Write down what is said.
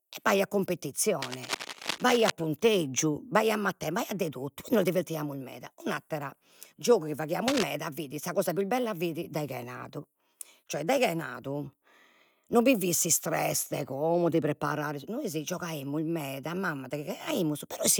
b'aiat competizione, b'aiat punteggiu b'aiat 'e totu, e quindi nos divertiamus meda. Un'atteru giogu chi faghiamus meda fit, sa cosa pius bella fit, dai chenadu, cioè dai chenadu no bi fit s'istress de como de preparare, nois giogaimus meda, a mamma dai chenaimus, però